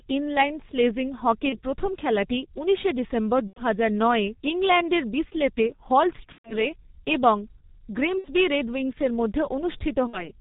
inline স্লেজিং হকির প্রথম খেলাটি উনিশে ডিসেম্বর, দুহাজার নয়ে ইংল্যান্ডের বিসলেতে হল স্টিংরে এবং গ্রিমসবি রেডউইংসের মধ্যে অনুষ্ঠিত